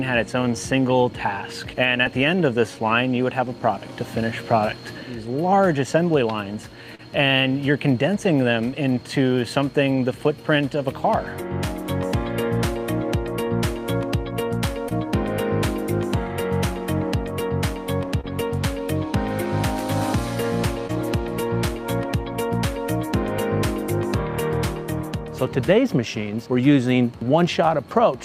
had its own single task, and at the end of this line, you would have a product, a finished product. These large assembly lines, and you're condensing them into something the footprint of a car. So today's machines, we're using one-shot approach